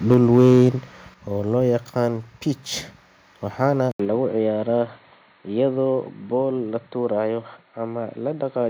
dhul weyn oo loo yaqaan pitch, waxaana lagu ciyaaraa iyadoo ball la tuurayo ama la